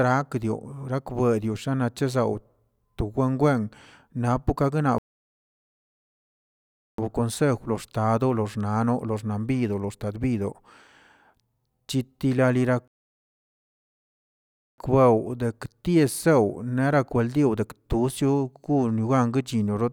kdioꞌ rekwadrio shanachezaoꞌ to wen wen napoke gnaw konsejw lo xtado, lo xnano, lo xnanbidolo, lo xtad bidoꞌ, chitilarikwaw ektiesaw rakweldiodakə gusio gonogan guechinio